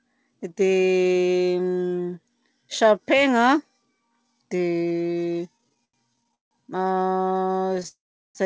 dia sapegna a dia.